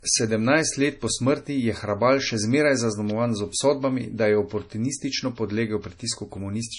Sedemnajst let po smrti je Hrabal še zmeraj zaznamovan z obsodbami, da je oportunistično podlegel pritisku komunističnega